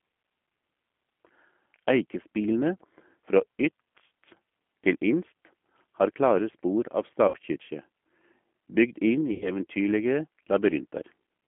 Eikespilene frå ytst til inst har klare spor av stavkyrkje, bygd inn eventyrlege labyrintar.